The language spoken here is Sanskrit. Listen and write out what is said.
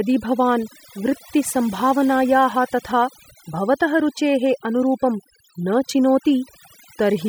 यदि भवान् वृत्तिसम्भावनायाः तथा भवतः रुचेः अनुरूपं न चिनोति तर्हि